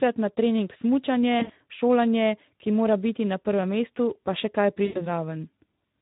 na trening smučanje, šolanje, ki mora biti na prvem mestu, pa še kaj zraven.